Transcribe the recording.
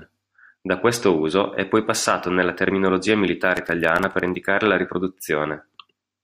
Da questo uso, è poi passato nella terminologia militare italiana per indicare la riproduzione.